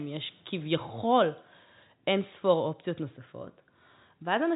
יש כביכול אין ספור אופציות נוספות. ואז